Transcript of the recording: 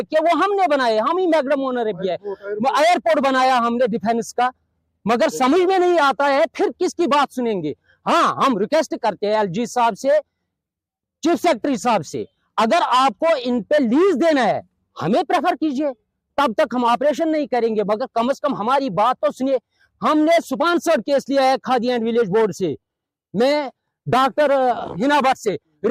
देखिए वो हमने बनाए हम ही मैगडम ओनर भी है एयरपोर्ट बनाया हमने डिफेंस का मगर समझ में नहीं आता है फिर किसकी बात सुनेंगे हाँ हम रिक्वेस्ट करते हैं एलजी साहब से चीफ सेक्रेटरी साहब से अगर आपको इन पे लीज देना है हमें प्रेफर कीजिए तब तक हम ऑपरेशन नहीं करेंगे मगर कम से कम हमारी बात तो सुनिए हमने स्पॉन्सर्ड केस लिया है खादी एंड विलेज बोर्ड से मैं डॉक्टर हिना भट्ट से